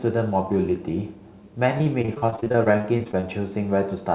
student mobility many may consider rankings when choosing where to